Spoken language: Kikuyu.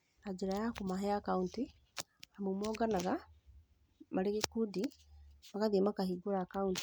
na njĩra ya kũmahe akaunti. Amu monganaga, marĩ gĩkundi, magathiĩ makahingũra akaunti,